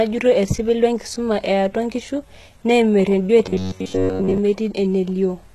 jurro esipil enkisuma eatua nkishu, naimu eradio o televishen onemetii enelio.